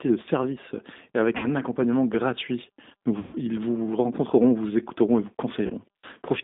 de service et avec un accompagnement gratuit. ils vous rencontreront, vous écouteront et vous conseilleront. Profitez